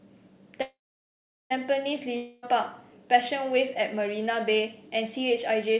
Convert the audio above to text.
Tampines Leisure Park Passion Wave at Marina Bay and C H I J